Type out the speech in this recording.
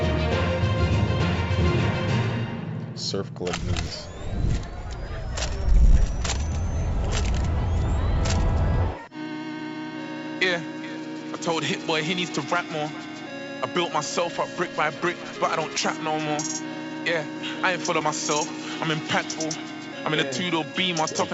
Surf club news. Yeah, I told Hit Boy he needs to rap more. I built myself up brick by brick, but I don't trap no more. Yeah, I ain't full of myself. I'm impactful. I'm in a two-door beam, I'm topping